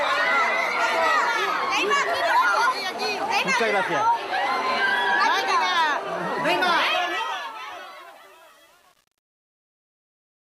Muchas gracias. ¡Máquina! ¡Venga!